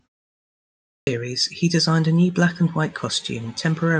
series, he designed a new black-and-white costume temporarily